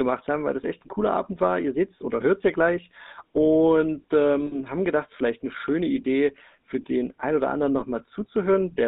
gemacht haben, weil das echt ein cooler Abend war. Ihr seht's oder hört's ja gleich und ähm, haben gedacht, es vielleicht eine schöne Idee für den ein oder anderen nochmal zuzuhören, der